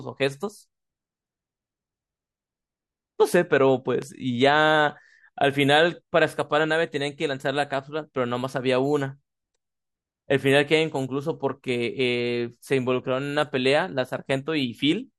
o gestos. No sé, pero pues, y ya al final para escapar a la nave tenían que lanzar la cápsula, pero nomás había una. El final queda inconcluso porque eh, se involucraron en una pelea, la sargento y Phil,